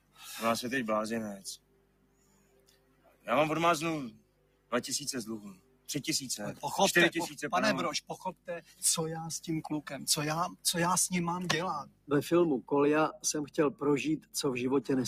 U nás je teď blázinec. Já vám odmáznu 2000 z dluhu. Tři tisíce, no, pochopte, čtyři tisíce. Po, pane panu. Brož, pochopte, co já s tím klukem, co já, co já s ním mám dělat. Ve filmu Kolia jsem chtěl prožít, co v životě